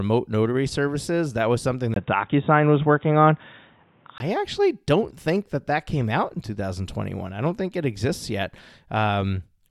remote notary services. That was something that DocuSign was working on. I actually don't think that that came out in 2021. I don't think it exists yet. Um,